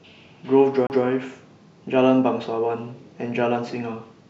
Grove Drive Jalan Bangsawan and Jalan Singa